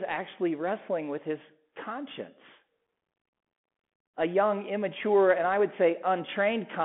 actually wrestling with his conscience. A young, immature, and I would say untrained